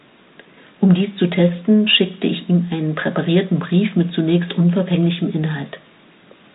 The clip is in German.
Um dies zu testen, schickte ich ihm einen präparierten Brief mit zunächst unverfänglichem Inhalt.